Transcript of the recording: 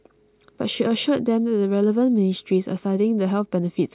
but she assured them that the relevant ministries are studying the health benefits